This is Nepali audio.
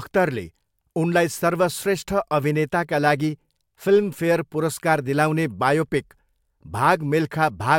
अख्तरले उनलाई सर्वश्रेष्ठ अभिनेताका लागि फिल्मफेयर पुरस्कार दिलाउने बायोपिक 'भाग मिल्खा